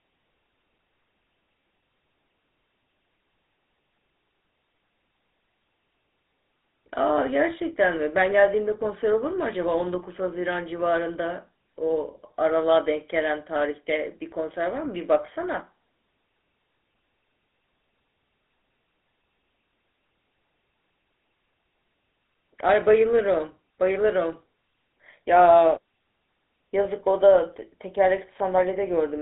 Aa gerçekten mi? Ben geldiğimde konser olur mu acaba? 19 Haziran civarında o aralığa denk gelen tarihte bir konser var mı? Bir baksana. Ay bayılırım. Bayılırım. Ya yazık o da te- tekerlekli sandalyede gördüm